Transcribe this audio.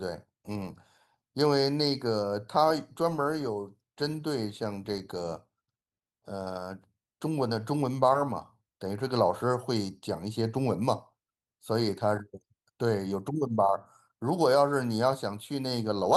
对，嗯，因为那个他专门儿有针对像这个呃中文的中文班儿嘛，等于这个老师会讲一些中文嘛，所以他是对有中文班儿。如果要是你要想去那个老外